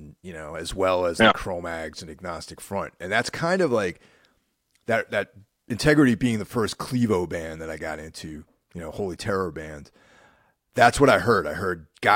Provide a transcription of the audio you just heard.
and, you know, as well as yeah. the Cro-Mags and Agnostic Front. And that's kind of like that, that Integrity being the first Clevo band that I got into, you know, Holy Terror band. That's what I heard. I heard